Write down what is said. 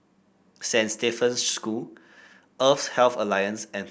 Saint Stephen's School Eastern Health Alliance and